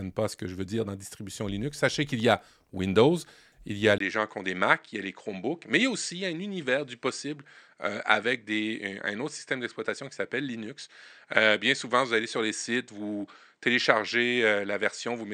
pas ce que je veux dire dans distribution Linux, sachez qu'il y a Windows, il y a les gens qui ont des Mac, il y a les Chromebooks, mais il y a aussi un univers du possible avec des, un, autre système d'exploitation qui s'appelle Linux. bien souvent, vous allez sur les sites, vous, téléchargez euh, la version, vous